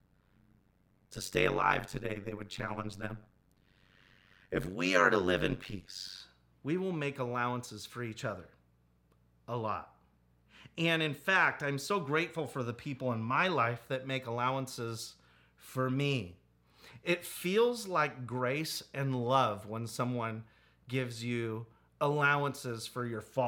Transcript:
to stay alive today, they would challenge them. If we are to live in peace, we will make allowances for each other. A lot. And in fact, I'm so grateful for the people in my life that make allowances for me. It feels like grace and love when someone gives you allowances for your